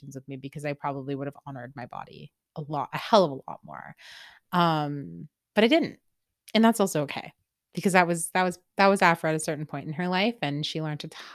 with me because I probably would have honored my body a lot a hell of a lot more. Um but I didn't. And that's also okay because that was that was that was after at a certain point in her life and she learned a